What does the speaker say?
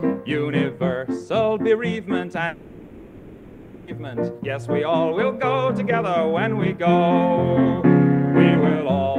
Universal bereavement, an achievement. Yes, we all will go together when we go. We will all